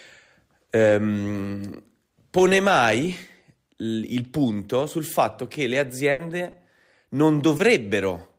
ehm, pone mai il punto sul fatto che le aziende non dovrebbero